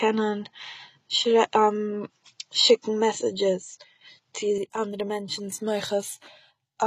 קענען שר- שיקן מעסעדזשעס צו אנדערע מענטשן'ס מוחות,